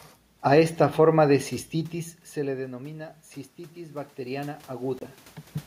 A esta forma de cistitis se le denomina cistitis bacteriana aguda.